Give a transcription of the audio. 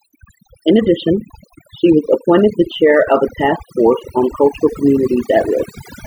In addition, she was appointed the chair of a Task Force on Cultural Communities-at-Risk.